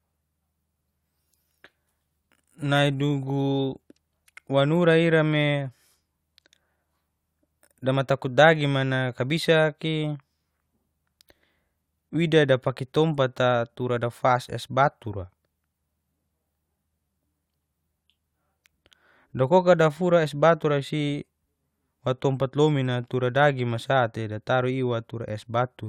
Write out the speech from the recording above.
Nai dugu wanura ira me damatakut dagima nakabisaki. Wida dapaki tompata tura dafas es batura. dakoka dafura es batura si wa tompat lomina tura dagim sa'te dataru iwa tura es batura